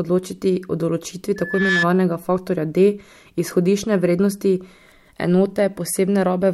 odločati o določitvi tako imenovanega faktorja D izhodiščne vrednosti enote posebne rabe